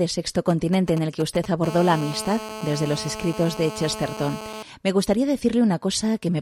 de Sexto Continente en el que usted abordó la amistad desde los escritos de Chesterton. Me gustaría decirle una cosa que me